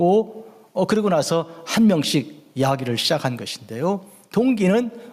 듣고 어, 그리고 나서 한 명씩 이야기를 시작한 것인데요. 동기는